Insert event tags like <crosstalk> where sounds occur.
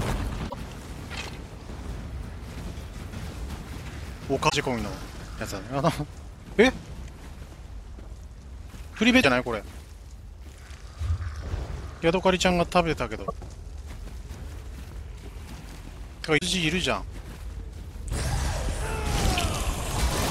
お母仕込みのやつだねあの <laughs> えフリベゃないこれヤドカリちゃんが食べてたけどてか羊いるじゃん